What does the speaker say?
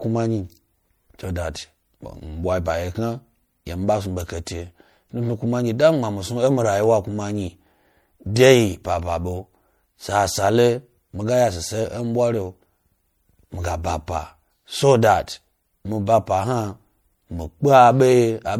kuma yi mi ɓwa ba wyekna ɗye nɓye da mi gbma mi snu e mi rayiwa nyi, de yi pa ba ɓe. sasale mi ga yashise e mi ɓwari’o, mi ga ba pa so that, mi ba pa hna m, pke abe ye abe